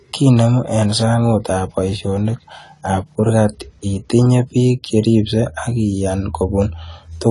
Kenemun eng' sangut ab poishonik ab kurgat itinye pik che ripsei ak iyan kopun